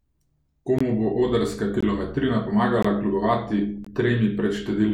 Komu bo odrska kilometrina pomagala kljubovati tremi pred